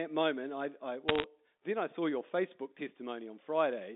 that moment, I, I well, then I saw your Facebook testimony on Friday,